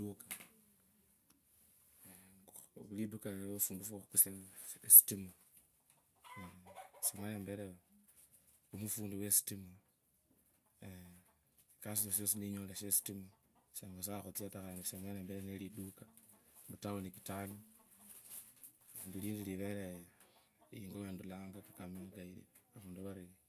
liduku lilinofundu fwo khukusia fundu few esitima esie mwene nivere mufundi wositima kasi yusiyusi niyinyoleshe yestima, engusia khutsia taa nivere neliduku mutown kitale, lindi liveree ingo awendulanga avundu varii